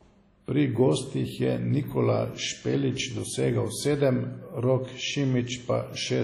Pri gostih je Nikola Špelić dosegel sedem, Rok Šimić pa šest